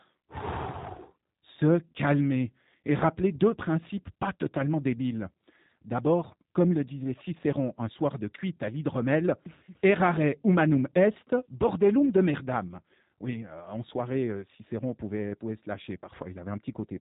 se calmer et rappeler deux principes pas totalement débiles. D'abord, comme le disait Cicéron un soir de cuite à l'hydromel, errare humanum est, bordelum de merdame ». Oui, euh, en soirée, euh, Cicéron pouvait, pouvait se lâcher parfois, il avait un petit côté